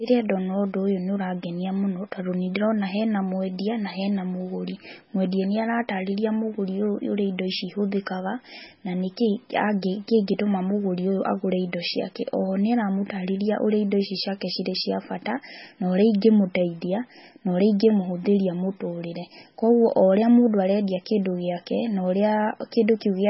Rĩrĩa ndona ũndũ ũyũ nĩ ũrangenia mũno, tondũ nĩ ndĩrona hena mwendia na hena mũgũrĩ. Mwendia nĩ arataarĩria mũgũri ũyũ ũrĩa indo ici ihũthĩkaga na nĩ kĩĩ kĩngĩtũma mũgũri ũyũ agũre indo ciake. O ho nĩ aramũtarĩria ũrĩa indo ici ciake cirĩ cia bata na ũrĩa ingĩmũteithia, na ũrĩa ingĩmũhũthĩria mũtũrĩre. Koguo, o ũrĩa mũndũ arendia kĩndũ gĩake na ũrĩa kĩndũ kĩu